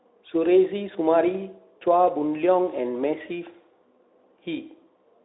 Suzairhe Sumari Chia Boon Leong and Hee